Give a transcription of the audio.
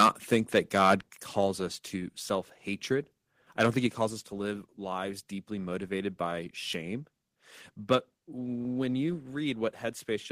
not think that God calls us to self hatred. I don't think he calls us to live lives deeply motivated by shame. But when you read what Headspace